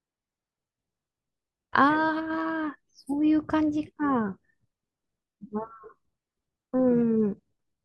ああ、そういう感じか。うん、うん、